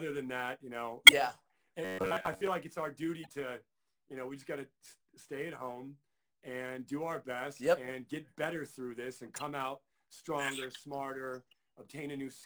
than that, you know. Yeah. It, eh, but I, I feel like it's our duty to, you know, we just got to stay at home and do our best yep. and get better through this and come out stronger, smarter, obtain a new